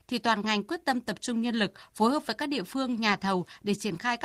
thì toàn ngành quyết tâm tập trung nhân lực phối hợp với các địa phương, nhà thầu để triển khai